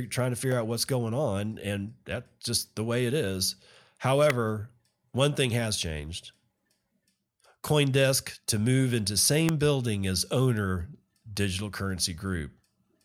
trying to figure out what's going on. And that's just the way it is. However, one thing has changed Coindesk to move into same building as owner Digital Currency Group.